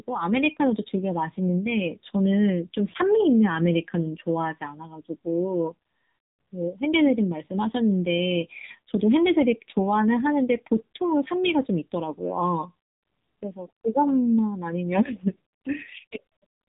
그리고 아메리카노도 즐겨 마시는데, 저는 좀 산미 있는 아메리카노는 좋아하지 않아가지고, 그 핸드드립 말씀하셨는데, 저도 핸드드립 좋아는 하는데, 보통은 산미가 좀 있더라고요. 그래서 그것만 아니면,